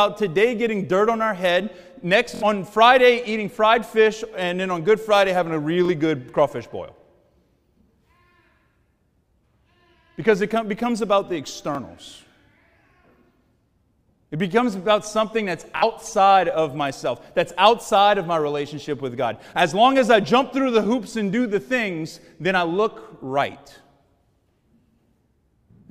today getting dirt on our head, next on Friday eating fried fish, and then on Good Friday having a really good crawfish boil. because it becomes about the externals. It becomes about something that's outside of myself, that's outside of my relationship with God. As long as I jump through the hoops and do the things, then I look right.